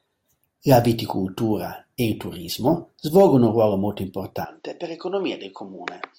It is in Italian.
La viticultura e il turismo svolgono un ruolo molto importante per l'economia del Comune.